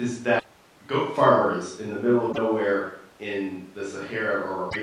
that goat farmers in the middle of nowhere in the Sahara or,